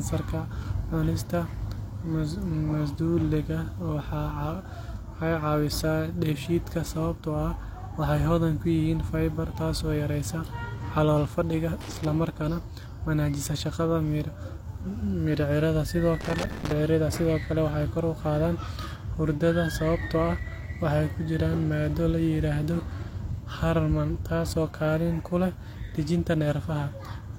kansarka. Cunista masduulaagii waxay caawisaa dheefshiidka sababtoo ah waxay hodan ku yihiin fiber, taasoo yareyneysa calool-fadhiga isla markaana wanaajisa shaqada mindhicirrada. Sidoo kale, waxay kor u qaadaan hurdada sababtoo ah waxaa ku jira maaddo la yiraahdo harman taas oo kaalin ku leh dejinta neerfaha.